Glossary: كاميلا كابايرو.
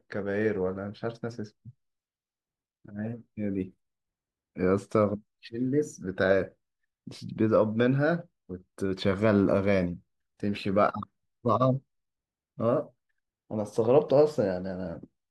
كابايرو ولا مش عارف ناس تمام هي دي يا اسطى شلس بتاع بتقب منها وت- وتشغل الأغاني تمشي بقى بقى اه أنا استغربت أصلا يعني أنا